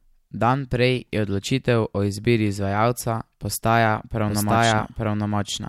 Dan prej je odločitev o izbiri izvajalca postaja pravnomočna.